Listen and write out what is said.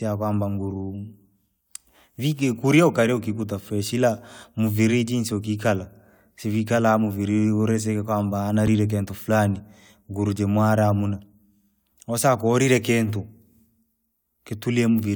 kwamba nguruu, vikituriyo ukariyo ukikuta freshi, ila muviri jinsi ukikala, siukikala muvirii urisi kwamba nariri kintu flani. Ngaru jimware hamuna, nasaa korire kintu, kitulie muviri,